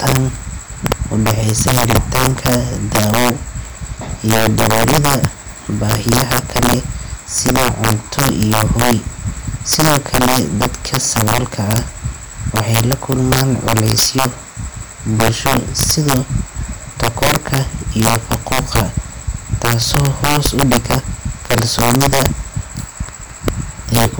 u dhaxaysa helitaanka daawo iyo daboolidda baahiyaha kale sida cunto iyo hoy. Sidoo kale, dadka saboolka ah waxay la kulmaan culeysyo bulsho sida takoorka iyo faquuqa, taasoo hoos u dhigta kalsoonida ay ku